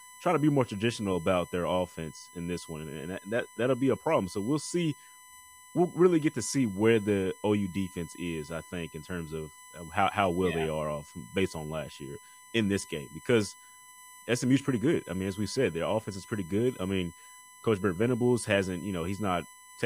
try to be more traditional about their offense in this one, and that, that that'll be a problem. So we'll see we'll really get to see where the OU defense is. I think in terms of uh, how how well yeah. they are off based on last year in this game because SMU's pretty good. I mean, as we said, their offense is pretty good. I mean, Coach Brent Venables hasn't you know he's not